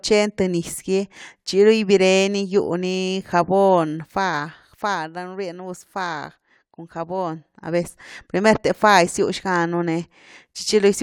tcheni th niz gy, tchiru gibire giu ni jabón, fá-fá, danuun riennu gus fá, cun jabón a vez, primert’e fá gisiu xga nú ni tchi chiloo gisiu